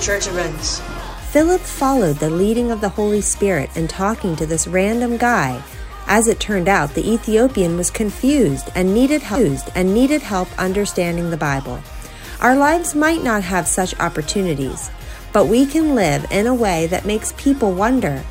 church events. Philip followed the leading of the Holy Spirit in talking to this random guy. As it turned out, the Ethiopian was confused and needed help understanding the Bible. Our lives might not have such opportunities, but we can live in a way that makes people wonder,